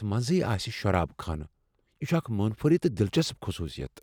منزٕے آسہ شراب خانہ، یہ چھ اکھ منفرد تہٕ دلچسپ خصوصیت